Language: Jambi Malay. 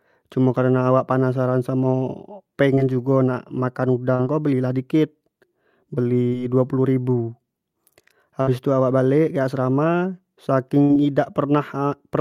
Cuma kareno awak penasaran samo pengen jugo makan udang ko beli lah dikit beli duo puluh ribu habis tu awak balek ke asrama, saking dak pernah-dak